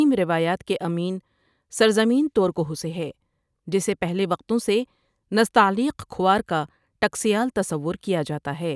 روایات کے امین سرزمین تورکہو سے ہے جسے پہلے وقتوں سے نستعیلق کھوار کا ٹکسیال تصور کیا جاتا ہے ۔